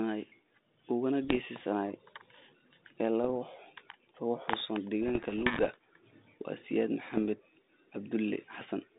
uguna geesisan ee laga xuso deegaanka Luuga waa Sayid Maxamed Cabdulle Xasan,